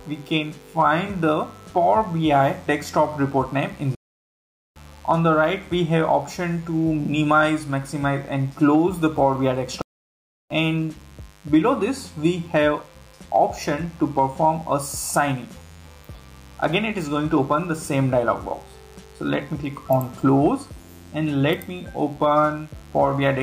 we can find the Power BI desktop report name in the On the right, we have option to minimize, maximize and close the Power BI desktop. And below this, we have option to perform a signing. Again, it is going to open the same dialog box. So let me click on close and let me open Power BI